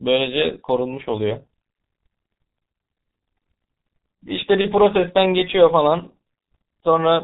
böylece korunmuş oluyor. İşte bir prosesten geçiyor falan. Sonra